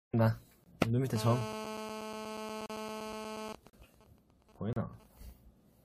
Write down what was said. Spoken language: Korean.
나. 눈 밑에 점. 보이나?